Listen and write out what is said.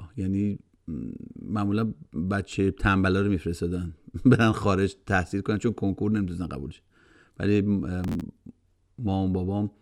یعنی معمولا بچه تنبلا رو میفرستادن برن خارج تحصیل کنن چون کنکور قبول قبولش ولی ما و بابام